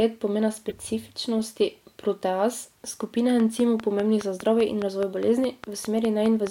pomena specifičnosti proteaz, skupine encimov, pomembnih za zdravje in razvoj bolezni, v smeri